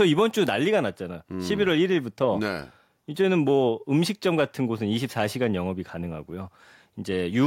이번 주 난리가 났잖아. 요 음. 11월 1일부터 네. 이제는 뭐 음식점 같은 곳은 24시간 영업이 가능하고요. 이제